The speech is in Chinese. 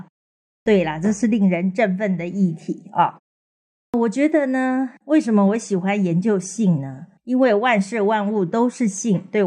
对啦，这是令人振奋的议题啊。我觉得呢，为什么我喜欢研究性呢？因为万事万物都是性，对